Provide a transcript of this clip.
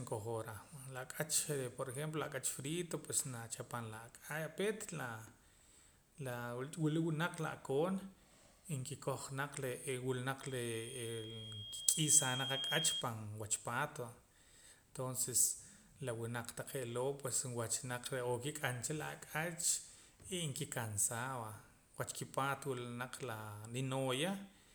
nkojoo ra la ak'ach por ejemplo la ak'ach frito pues nachapam la ak'ach peet la laa wula wunaq la'koon nkikoj naq re'ee wula naq re'ee nkik'isaa naq ak'ach pan wach paat va tonces la wunaq taqee' loo' pues wach naq n'oo kik'am cha la ak'ach y nkikansaa va wach nkipaat naq wula naq laa ninooya